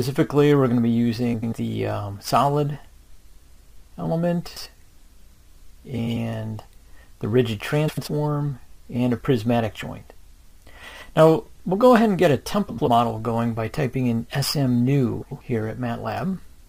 specifically, we're going to be using the um, solid element and the rigid transform and a prismatic joint. Now, we'll go ahead and get a template model going by typing in sm new here at MATLAB.